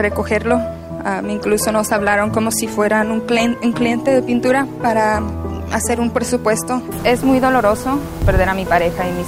recogerlo. Ah, incluso nos hablaron como si fueran un, cliente de pintura para hacer un presupuesto. Es muy doloroso perder a mi pareja y mis